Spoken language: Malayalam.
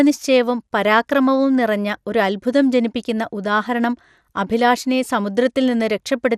ദൃഢനിശ്ചയവും പരാക്രമവും നിറഞ്ഞ ഒരു അദ്ഭുതം ജനിപ്പിക്കുന്ന ഉദാഹരണം അഭിലാഷിനെ സമുദ്രത്തില്‍ നിന്ന്